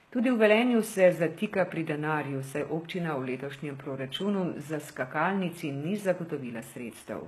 Tudi v Velenju se zatika pri denarju, saj občina v letošnjem proračunu za skakalnici ni zagotovila sredstev.